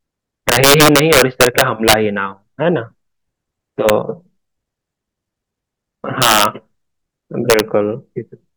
रहे ही नहीं और इस तरह का हमला ही ना हो है ना तो हाँ बिल्कुल